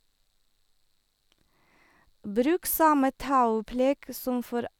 Bruk samme tauopplegg som for